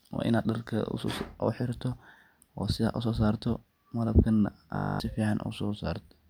waa inaad darkeda aad u xirato oo sidha aad uso sarto malabkana si fican aad uso sarto.